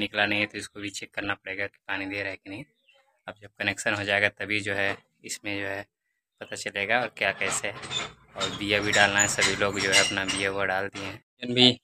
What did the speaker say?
निकला नहीं है तो इसको भी चेक करना पड़ेगा कि पानी दे रहा है कि नहीं अब जब कनेक्शन हो जाएगा तभी जो है इसमें जो है पता चलेगा और क्या कैसे है और बिया भी डालना है सभी लोग जो है अपना बिया हुआ डाल दिए हैं इंजन भी